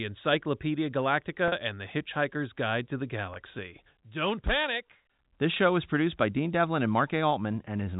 Encyclopedia Galactica and The Hitchhiker's Guide to the Galaxy. Don't panic! This show is produced by Dean Devlin and Mark A. Altman and is an